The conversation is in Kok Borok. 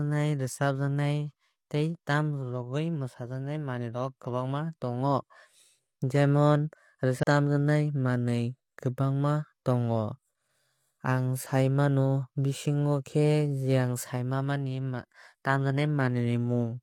rwchabjagnai tei tamrogwui mwsajagnai kwbangma manwui rok tongo. Jemon taamjagnai manwui kwbangma tongo. Ang sai mano bisingo khe je ang sai manmani taamjaknaini mung